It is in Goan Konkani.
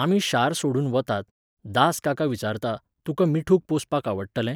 आमी शार सोडून वतात, दास काका विचारता, तुका मिठूक पोसपाक आवडटलें?